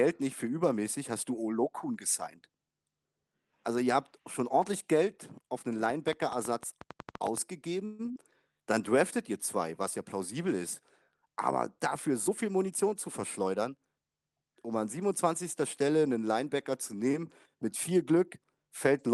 Geld, nicht für übermäßig, hast du Olokun gesigned. Also ihr habt schon ordentlich Geld auf einen Linebacker-Ersatz ausgegeben. Dann draftet ihr zwei, was ja plausibel ist. Aber dafür so viel Munition zu verschleudern, um an 27. Stelle einen Linebacker zu nehmen, mit viel Glück fällt